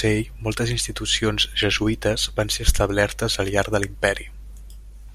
moltes institucions jesuïtes van ser establertes al llarg de l'Imperi.